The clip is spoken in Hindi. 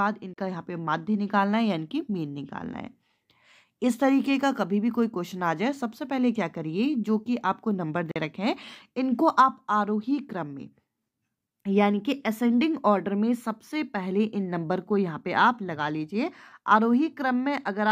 बाद इनका यहाँ पर माध्य निकालना है यानी कि मीन निकालना है इस तरीके का कभी भी कोई क्वेश्चन आ जाए सबसे पहले क्या करिए जो कि आपको नंबर दे रखे हैं इनको आप आरोही क्रम में यानी कि असेंडिंग ऑर्डर में सबसे पहले इन नंबर को यहाँ पे आप लगा लीजिए आरोही क्रम में अगर